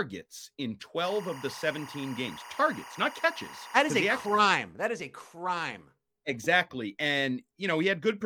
targets in 12 of the 17 games. Targets, not catches. That is a crime. That is a crime. Exactly. And, you know, he had good